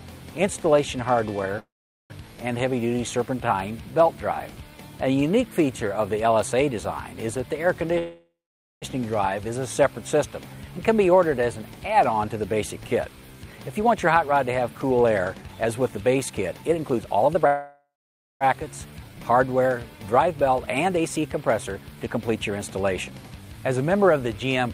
installation hardware, and heavy-duty serpentine belt drive. A unique feature of the LSA design is that the air conditioning drive is a separate system and can be ordered as an add-on to the basic kit. If you want your hot rod to have cool air, as with the base kit, it includes all of the brackets, hardware, drive belt, and AC compressor to complete your installation. As a member of the GM